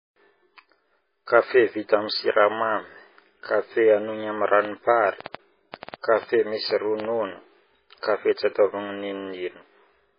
kafe vota am siramamy, anogny am ranompary, kafe misy ronono, kafe tsy ataovagna ninino